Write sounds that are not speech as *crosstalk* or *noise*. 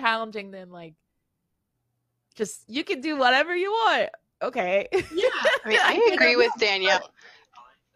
challenging than like just you can do whatever you want. Okay. Yeah, I, mean, *laughs* I agree with Danielle.